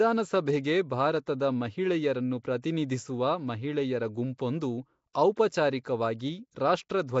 ವಿಧಾನಸಭೆಗೆ ಭಾರತದ ಮಹಿಳೆಯರನ್ನು ಪ್ರತಿನಿಧಿಸುವ ಮಹಿಳೆಯರ ಗುಂಪೊಂದು ಔಪಚಾರಿಕವಾಗಿ ರಾಷ್ಟ್ರಧ್ವಜವನ್ನು